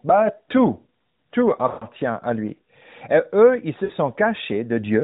Bah, tout. Tout appartient à lui. Et eux, ils se sont cachés de Dieu